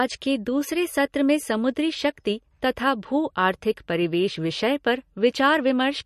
आज के दूसरे सत्र में समुद्री शक्ति तथा भू आर्थिक परिवेश विषय पर विचार विमर्श